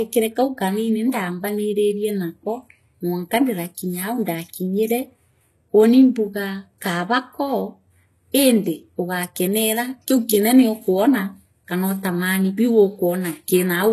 kau kanini ndaambanirine nakaa mwanka ndirakinyaa ndakinyire uuni imbugaa kaabako indi ugakenera kiu kinene okwona kanootamani biu ukwona kii naa